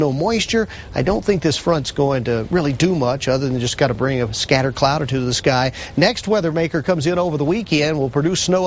no moisture, I don't think this front's going to really do much other than just kind of bring a scattered cloud or two to the sky. Next weather maker comes in over the weekend, will produce snow